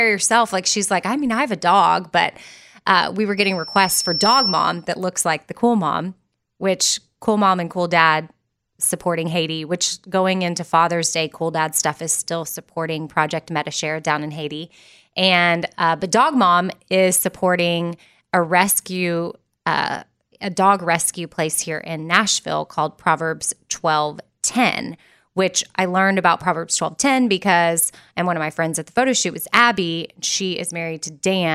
Mary herself like she's like, "I mean, I have a dog, but uh, we were getting requests for dog mom that looks like the cool mom, which cool mom and cool dad supporting Haiti, which going into Father's Day, Cool Dad Stuff is still supporting Project Metashare down in Haiti. And, uh, but Dog Mom is supporting a rescue, uh, a dog rescue place here in Nashville called Proverbs 1210, which I learned about Proverbs 1210 because, and one of my friends at the photo shoot was Abby. She is married to Dan,